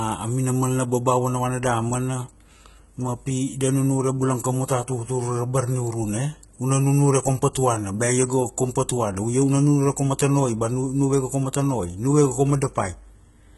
a, a minamal na babau vanvana damana, ma pi da nunure bulang kamua ta turtur ure ra barniuruna e? Ma una nunure kaum patuana bea ia go kaum patuana. U ia una nunure koum matanoi ba nuve go koum motonoi. Nuve go koum madapai.